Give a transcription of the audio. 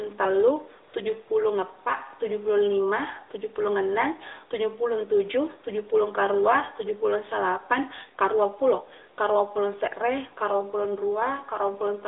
tallu, tuju pulong appa, tuju pulong lima, tuju pulong annang, tuju pulong tuju, tuju pulong karua, tuju pulong salapang, karua pulo, karua pulong sere, karua pulong rua, karua pulong